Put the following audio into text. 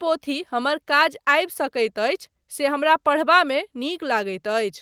पोथी हमर काज आबि सकैत अछि से हमरा पढ़बामे नीक लगैत अछि।